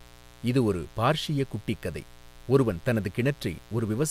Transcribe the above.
இது ஒரு பார்ஷிய குட்டிக் கதை ஒருவன் தனது கிணற்றை ஒரு